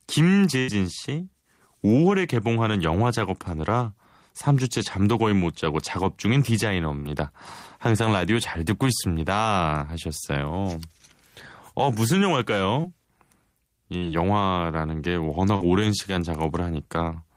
김재진 씨 5월에 개봉하는 영화 작업하느라 3주째 잠도 거의 못 자고 작업 중인 디자이너입니다. 항상 라디오 잘 듣고 있습니다. 하셨어요. 어, 무슨 영화일까요? 이 영화라는 게 워낙 오랜 시간 작업을 하니까